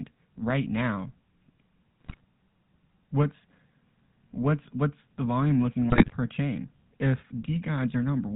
right now, what's what's what's the volume looking like per chain? If DeGods are number